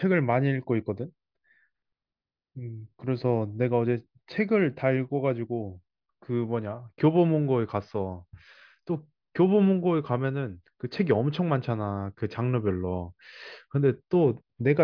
책을 많이 읽고 있거든. 음, 그래서 내가 어제 책을 다 읽어가지고 그 뭐냐 교보문고에 갔어. 또 교보문고에 가면은 그 책이 엄청 많잖아. 그 장르별로. 근데 또 내가